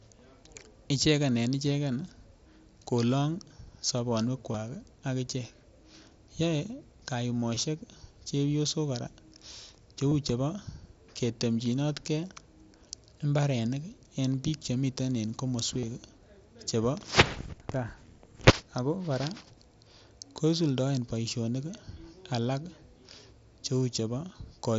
icheken en icheken kolong sobonwekwak ii ak ichek, yoe kayumosiek chepyosok kora cheu chebo ketemchinotkei imbarenik ii en piik chemiten en komoswek ii chebo gaa, ako kora kosuldoen boisionik alak cheu chebo